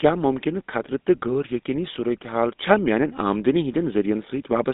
کیٛاہ ممکنہٕ خطرٕ تہٕ غٲر یقینی صورتحال چھ میانین آمدنی ہٕنٛدٮ۪ن ذٔریعن سۭتۍ وابستہٕ؟